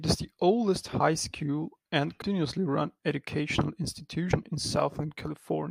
is the oldest high school and continuously run educational institution in Southern California.